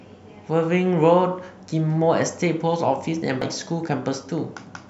Worthing Road Ghim Moh Estate Post Office and School Campus Two